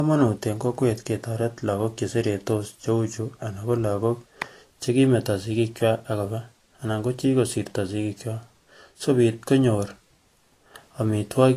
komonut eng kokwet ketoret lagok cheseretos cheuchu anan ko lagok chekimeto sigiik kwak akoba anan ko chekikosirtoo sigiikwak sikobit konyor amitwogik